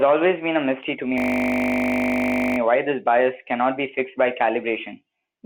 always been a mystery to me why this bias cannot be fixed by calibration,